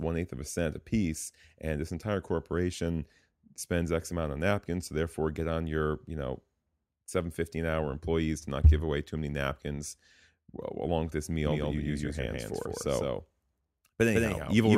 one eighth of a cent a piece and this entire corporation spends X amount on napkins. So therefore, get on your, you know, 750 an hour employees to not give away too many napkins along with this meal that you use your hands for. So, but anyhow, evil